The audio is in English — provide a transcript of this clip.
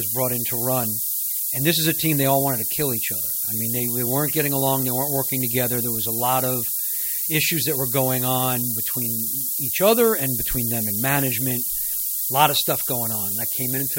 brought in to run and this is a team they all wanted to kill each other. I mean, they, they weren't getting along, they weren't working together. There was a lot of issues that were going on between each other and between them and management. A lot of stuff going on. And I came in and